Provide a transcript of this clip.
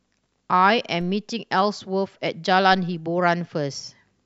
I am meeting Ellsworth at Jalan Hiboran first